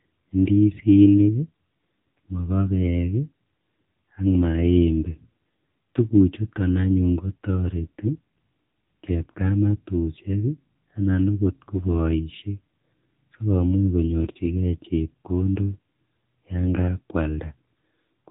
ndisinik, mokobeek ak maembe, tukuchuton anyun kotoreti chepkamatushek anan okot ko boishek sikomuch konyorchikee chepkondok yaan kakwalda